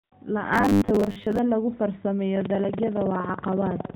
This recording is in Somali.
La'aanta warshado lagu farsameeyo dalagyada waa caqabad.